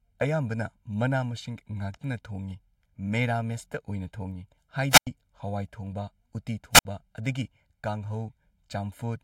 ꯑꯌꯥꯝꯕꯅ ꯃꯅꯥ ꯃꯁꯤꯡ ꯉꯥꯛꯇꯅ ꯊꯣꯡꯉꯦ ꯃꯦꯔꯥꯃꯦꯁꯇ ꯑꯣꯏꯅ ꯊꯣꯡꯉꯦ ꯍꯥꯏꯗꯤ ꯍꯋꯥꯏ ꯊꯣꯡꯕ ꯎꯠꯇꯤ ꯊꯣꯡꯕ ꯑꯗꯒꯤ ꯀꯥꯡꯍꯧ ꯆꯝꯐꯨꯠ